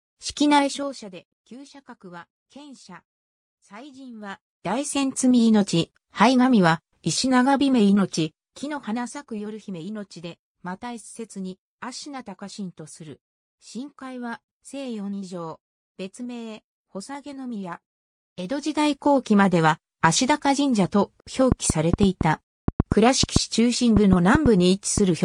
式内商社で、旧社格は、剣社。祭神は、大仙積命、灰神は、石長姫命、木の花咲く夜姫命で、また一説に、足名高神とする。深海は、西洋二条。別名、保下げの宮。江戸時代後期までは、足高神社と表記されていた。倉敷市中心部の南部に位置する